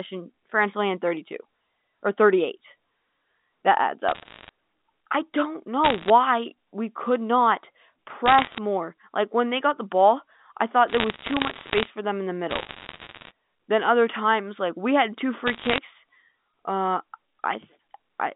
possession, France only had 32 or 38. That adds up. I don't know why we could not press more. Like when they got the ball, I thought there was too much space for them in the middle. Then other times, like we had two free kicks. Uh, I, I,